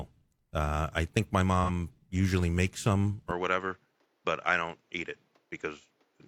Uh, I think my mom usually makes some or whatever, but I don't eat it because you